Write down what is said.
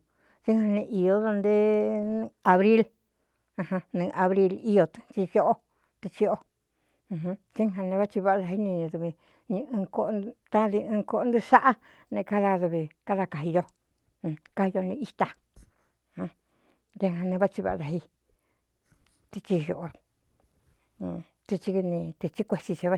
tsí jane īó do nteénɨɨ abril n nɨɨ abril ío tɨn tsi ꞌo tɨ tsio n tsí jan ne vá tsi váꞌá da íni ni dvi nɨ koꞌtádi ɨɨn kōꞌo ntɨɨ saꞌá ne kádaa dɨvi káda kaji ño kaido ni itan té jan ne vá tsi váꞌá da i tɨtsi ñoꞌotɨ tsi ɨ ni tɨ̄tsɨn kuetsi te vá